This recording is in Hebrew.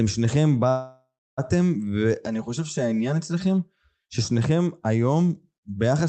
שניכם באתם, ואני חושב שהעניין אצלכם, ששניכם היום, ביחס